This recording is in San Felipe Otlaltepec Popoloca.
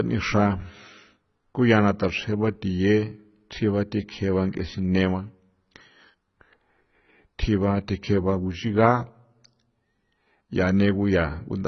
kunthanixra ko yaa nthachre ba thie tsji dikje ba thi sine ba tsji ba dikje ba kuxigan ya née ko ya